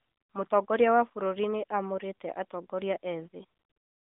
Mũtongoria wa bũrũri nĩamũrĩte atongoria ethĩ